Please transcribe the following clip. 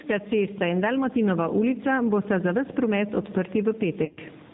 cesta in Dalmatinova ulica bosta za ves promet odprti v petek.